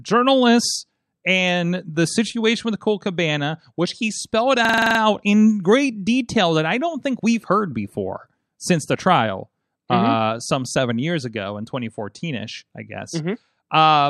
journalists and the situation with Colt Cabana, which he spelled out in great detail that I don't think we've heard before since the trial, mm-hmm. uh, some seven years ago in 2014 ish, I guess. Mm-hmm. Um,